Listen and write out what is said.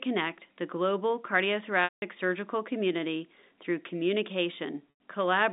connect the global cardiothoracic surgical community through communication,